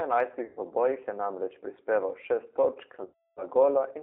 enajstih dvobojih je namreč prispeval šest točk gola